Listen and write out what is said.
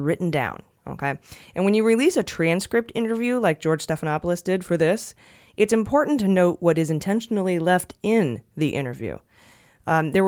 written down. Okay, and when you release a transcript interview like George Stephanopoulos did for this, it's important to note what is intentionally left in the interview. Um, there